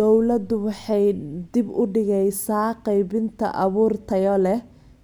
Dawladdu waxay dib u dhigaysaa qaybinta abuur tayo leh